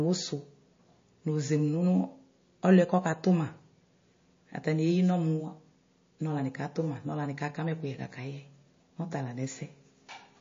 ʋsʋ nʋ ɔzemʋ dʋnʋ ɔlʋɛ katʋma atanɩ eyinɔ mʋa nɔla nitʋma nɔla nikakama ɛkʋyɛ kakayɛ mɛ ɔtala nʋ ɛsɛ